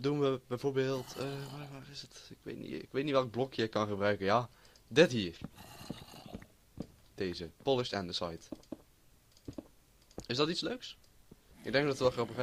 doen we bijvoorbeeld, uh, waar, is het? Ik weet, niet, ik weet niet welk blokje ik kan gebruiken. Ja, dit hier. Deze, polished andesite. Is dat iets leuks? Ik denk dat het wel grappig